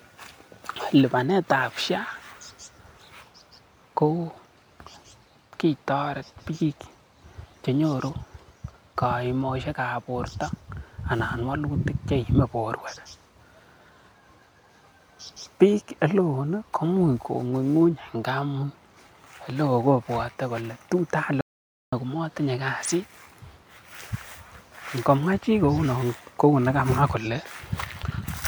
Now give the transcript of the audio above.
LIpanetab SHA ko kitoret biik che nyoru kaimoshek ab borto anan walutik che iime borwek. Biik ole woo koimuch ko ng'unyng'uny ngamun ole woo kobwote kole tot alipande komotinye kasit. Ngo mwa chi kounon kou nekamwa kole